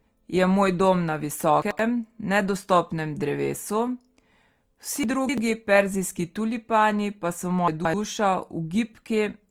je moj dom na visokem, nedostopnem drevesu, vsi drugi perzijski tulipani pa so moja duša v gibki